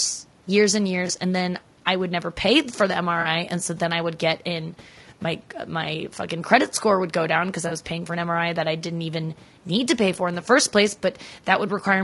years and years and then i would never pay for the mri and so then i would get in my my fucking credit score would go down because I was paying for an MRI that I didn't even need to pay for in the first place, but that would require